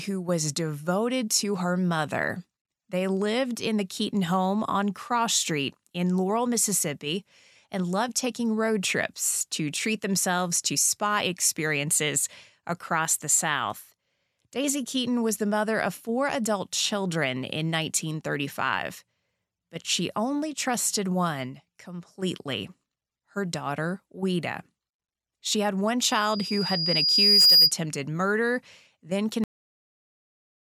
who was devoted to her mother. They lived in the Keeton home on Cross Street in Laurel, Mississippi, and loved taking road trips to treat themselves to spa experiences across the South. Daisy Keeton was the mother of four adult children in 1935, but she only trusted one completely her daughter, Ouida. She had one child who had been accused of attempted murder, then convicted